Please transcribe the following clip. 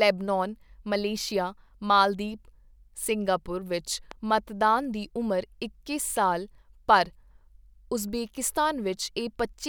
Lebanon Malaysia Maldives Singapore ਵਿੱਚ ਮਤਦਾਨ ਦੀ ਉਮਰ ਇੱਕੀ ਸਾਲ ਪਰ ਉਜ਼ਬੇਕਿਸਤਾਨ ਵਿੱਚ ਇਹ ਪੱਚੀ